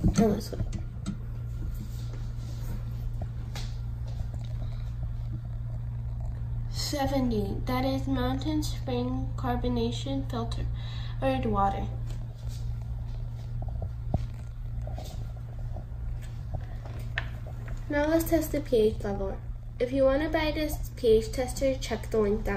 And let's wait. 70. That is mountain spring carbonation filtered water. Now let's test the pH level. If you want to buy this pH tester, check the link down